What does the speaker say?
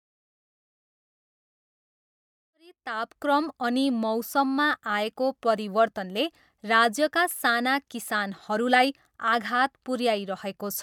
जलवायु परिवर्तन, विशेष गरी तापक्रम अनि मौसममा आएको परिवर्तनले राज्यका साना किसानहरूलाई आघात पुऱ्याइरहेको